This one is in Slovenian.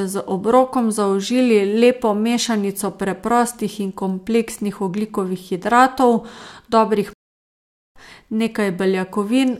z obrokom zaužili lepo mešanico preprostih in kompleksnih ogljikovih hidratov, dobrih nekaj beljakovin,